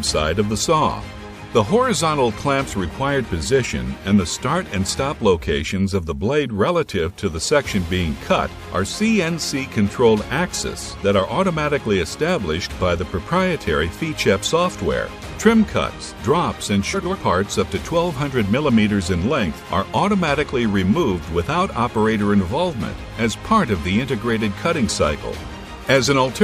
side of the saw. The horizontal clamp's required position and the start and stop locations of the blade relative to the section being cut are CNC-controlled axes that are automatically established by the proprietary Ficep software. Trim cuts, drops, and short parts up to 1200 millimeters in length are automatically removed without operator involvement as part of the integrated cutting cycle. As an